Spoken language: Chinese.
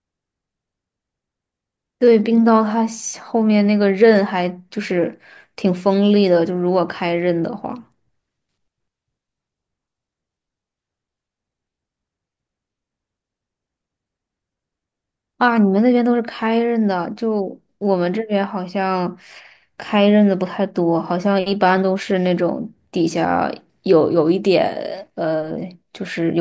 对，冰刀它下后面那个刃还就是挺锋利的，就如果开刃的话啊，你们那边都是开刃的，就我们这边好像开刃的不太多，好像一般都是那种底下有有一点呃，就是